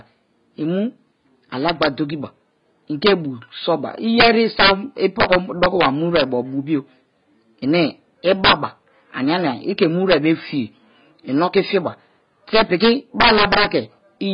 i̱nmu̱ alagba dọki̱ba inke bu̱u̱ so̱ ba. Iye̱ isam ipoko dokiba muwerebo̱ bu̱u̱ bio eni ibaba ania-nia i̱ke̱ muwere bo̱ fiye̱ inokifiba te̱ piki brala bara ke̱